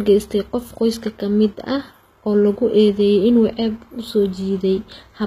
geystay qof qoyska ka mid ah oo lagu eedeeyay inuu ceeb u soo jiiday